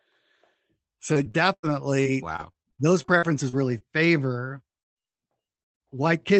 So definitely, wow, those preferences really favor white kids,